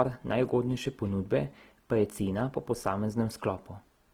najugodnejše ponudbe pa je cena po posameznem sklopu.